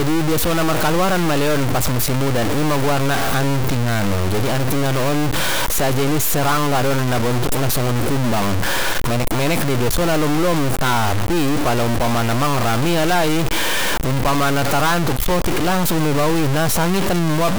jadi biasona markaluaran ma alai on pas musim udan ima guarna antingano, jadi antingano on sajenis serangga don na bontukna songon kumbang menek menek dei biasona lomlom tapi pala umapamana mang rami alai umpamana tarantuk sotik langsung mei bau i na sangitan muap